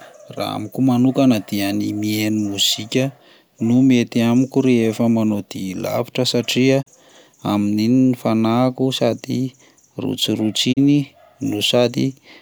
Raha amiko manokana dia ny mihaino mozika no mety amiko rehefa manao dia lavitra satria amin'iny ny fanahiko sady rotsirotsiny no sady